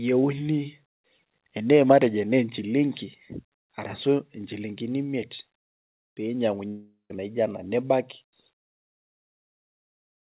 eyieuni nchilinkini miet ,pee einyangunyieki naijo ena nibaiki.